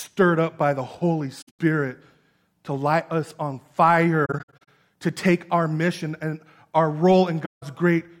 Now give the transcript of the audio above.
stirred up by the Holy Spirit to light us on fire to take our mission and our role in God's great